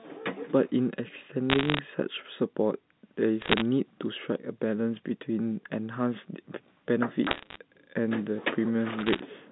but in extending such support there is A need to strike A balance between enhanced benefits and the premium rates